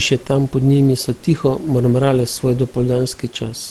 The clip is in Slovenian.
hiše tam pod njim so tiho mrmrale svoj dopoldanski čas.